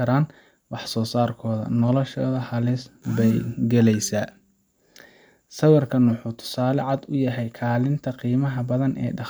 karaan wax soosaarkooda, noloshooda halis bay galeysaa. Sawirkan wuxuu tusaale cad u yahay kaalinta qiimaha badan ee